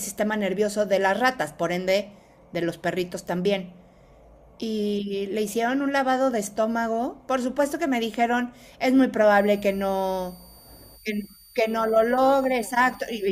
sistema nervioso de las ratas, por ende de los perritos también. Y le hicieron un lavado de estómago. Por supuesto que me dijeron, es muy probable que no, que, que no lo logre, exacto. Y